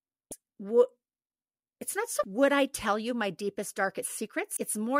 what it's not so would I tell you my deepest, darkest secrets? It's more